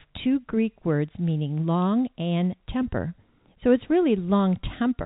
of two Greek words meaning long and temper. So it's really long tempered.